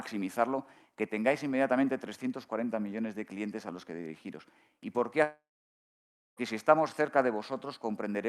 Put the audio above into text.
maximizarlo, que tengáis inmediatamente 340 millones de clientes a los que dirigiros. ¿Y por qué Porque si estamos cerca de vosotros, comprenderemos